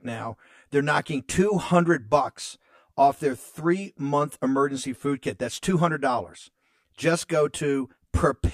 now they're knocking 200 bucks off their 3-month emergency food kit. That's $200. Just go to